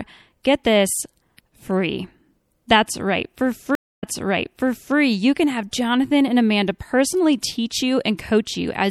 get this, free. That's right. For free, you can have Jonathan and Amanda personally teach you and coach you as